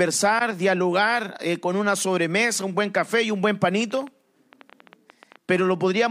conversar, dialogar eh, con una sobremesa, un buen café y un buen panito pero lo podríamos